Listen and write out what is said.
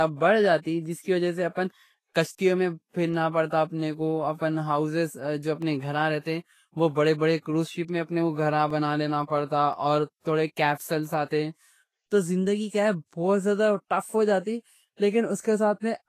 بڑھ جاتی، جس کی وجہ سے اپن کشتیوں میں پھرنا پڑتا اپنے کو۔ اپن ہاؤزز جو اپنے گھر رہتے، وہ بڑے بڑے کروس شپ میں اپنے گھر بنا لینا پڑتا۔ اور تھوڑے کیپسولز آتے تو زندگی کیا ہے، بہت زیادہ ٹاف ہو جاتی، لیکن اس کے ساتھ میں